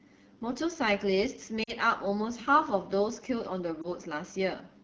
motorcyclists made up almost half of those killed on the roads last year